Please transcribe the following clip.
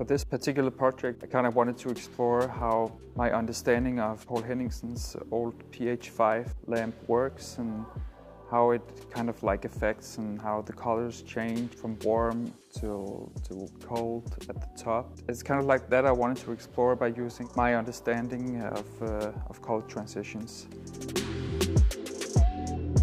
this particular project, I kind of wanted to explore how my understanding of Poul Henningsen's old PH5 lamp works and how it kind of like affects and how the colors change from warm to, to cold at the top. It's kind of like that I wanted to explore by using my understanding of, uh, of color transitions.